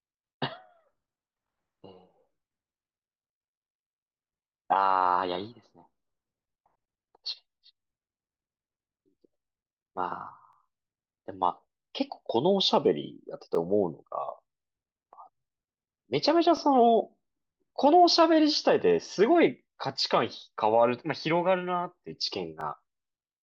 ええ。ああ、いや、いいですね。確かに。まあ、でもまあ、結構このおしゃべりやってて思うのが、めちゃめちゃその、このおしゃべり自体ですごい価値観変わる、まあ、広がるなって知見が。